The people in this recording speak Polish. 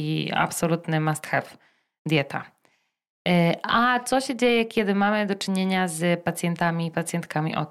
i absolutny must have dieta. E, a co się dzieje, kiedy mamy do czynienia z pacjentami i pacjentkami